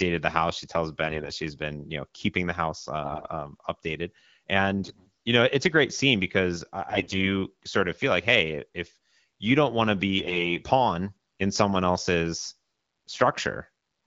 the house. She tells Benny that she's been, you know, keeping the house uh, um, updated, and mm-hmm. you know, it's a great scene because I, I do sort of feel like, hey, if you don't want to be a pawn in someone else's structure,